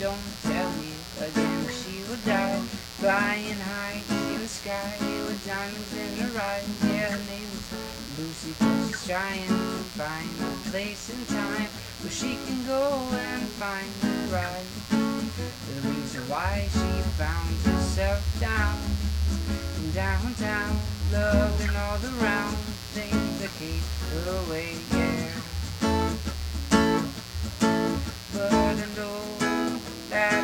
don't tell me again she will die. Flying high in the sky with diamonds in her eyes. Yeah, her is Lucy, but she's trying to find a place in time where she can go and find the right. The reason why she found herself down in downtown, loving all the round things that keep her away. Yeah. But I know that